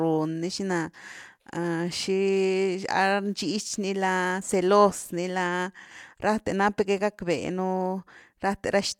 run ni, xina xi a nxitch la celos ni la, rathe nap’nu que gackbenú rathe ra